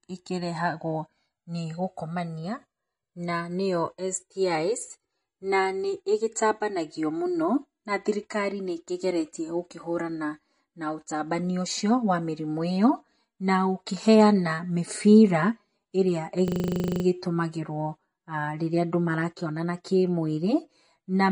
ĩkĩrehagwo nĩ gũkomania na nĩ yo STIs, na nĩkĩtambanagio mũno na thirikari nĩkĩgeretie gũkĩhũrana na ũtambania ũcio wa mĩrimũ ĩyo na gũkĩheana mĩbira ĩrĩa ĩtũmagĩrwo rĩrĩa andũ marakĩonana kĩ mwĩrĩ, na